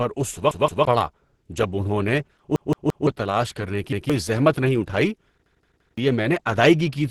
اس وقت پھٹ پڑا جب انہوں نے اس بکنگ کو تلاش کرنے کی کوئی زحمت نہیں اٹھائی جس کے لیے میں نے ادائیگی کی